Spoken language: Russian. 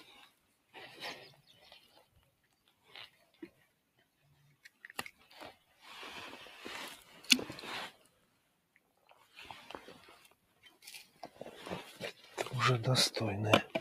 уже достойная.